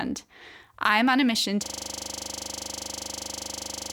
brand. I'm on a mission to